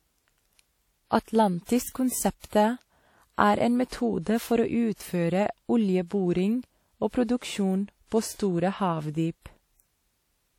Atlantis-konseptet er en metode for å utføre oljeboring og produksjon på store havdyp.